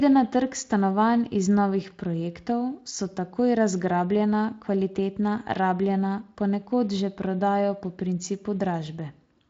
na trg stanovanj iz novih projektov, so takoj razgrabljena, kvalitetna rabljena ponekod že prodajo po principu dražbe.